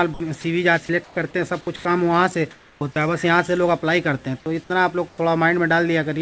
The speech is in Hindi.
हाँ सी वी जहाँ सिलेक्ट करते हैं सब कुछ काम वहाँ से होता है बस यहाँ से लोग अप्लाई करते हैं तो इतना आप लोग थोड़ा माइंड में डाल दिया करिए